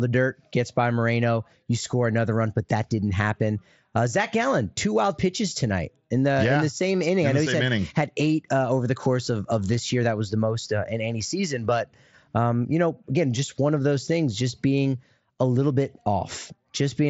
the dirt gets by Moreno. You score another run, but that didn't happen. Uh, Zac Gallen, two wild pitches tonight in the yeah, in the same inning. In I know he had eight uh, over the course of, of this year. That was the most uh, in any season. But um, you know, again, just one of those things, just being a little bit off just being